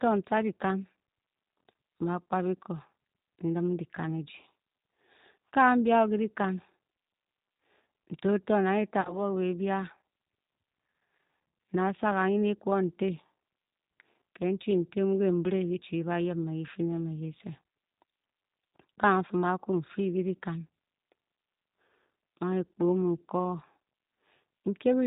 to n- tca dyikan, m-ba kpa biko, n- dim dyikan ejii, ke mbyi a kwu ke dyikan, n ta ọtọ, n danghe ta abun ke bẹbia, n-da sá ka nyin ekwon n-te kiked ndi te, mu kenbrė ki chi kyiba yip n-ja ke-sẹ, ke-a n-fum akwu n-fii ke dyikan, mbanghe kpee omu n-kọ, n kie